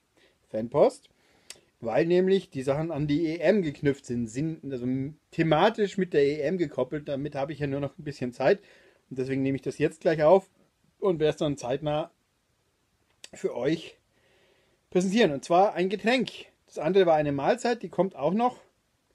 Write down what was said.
Fanpost. Weil nämlich die Sachen an die EM geknüpft sind, sind also thematisch mit der EM gekoppelt. Damit habe ich ja nur noch ein bisschen Zeit. Und deswegen nehme ich das jetzt gleich auf und werde es dann zeitnah für euch präsentieren. Und zwar ein Getränk. Das andere war eine Mahlzeit, die kommt auch noch.